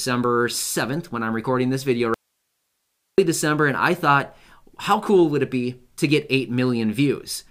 December 7th when I'm recording this video right December, and I thought, how cool would it be to get 8 million views?